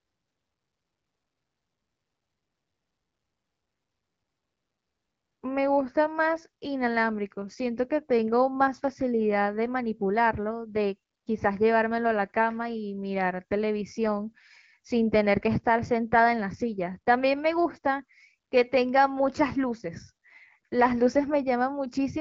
Me gusta más inalámbrico. Siento que tengo más facilidad de manipularlo, de quizás llevármelo a la cama y mirar televisión sin tener que estar sentada en la silla. También me gusta que tenga muchas luces. Las luces me llaman muchísimo